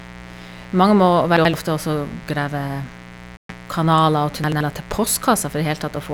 Mange må veldig ofte også grave kanaler og tunneler til postkassa for i hele tatt å